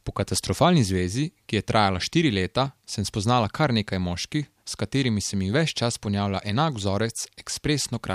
Po katastrofalni zvezi, ki je trajala štiri leta, sem spoznala kar nekaj moških, s katerimi se mi ves čas ponavlja enak vzorec ekspresno